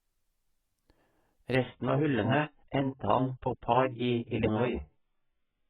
Resten av hullene endte han på par i Illinois.